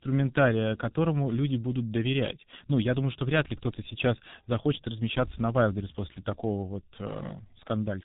инструментария, которому люди будут доверять. Ну, я думаю, что вряд ли кто-то сейчас захочет размещаться на Wildberries после такого вот э, скандальчика.